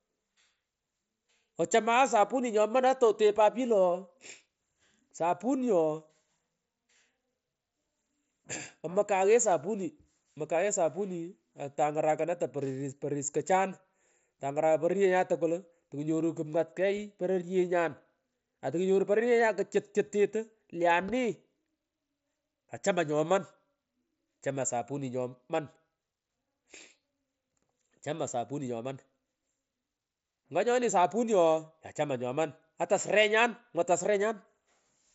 swang iturun ata otepan pich lo ooh kutotegha tunyon sapuni ooh ngalan pich ikukarkor kung sughinj omokan ighe sapuni mokan ighe sapuni atangarachan otoa pororis kochantangaran pororyenyan tukul to kunyoru kumwat key pororyenyan atokunyoru pororyenyan kuchutchutit au le ani ingalan pich achaman nyoman achaman sapuni nyoman yup yomot chaman sapuni nyoman nganyoni sapuni ooh kachaman ayoman ata srenyan mwatan srenyan